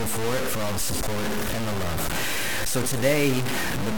for it, for all the support and the love. So, today, the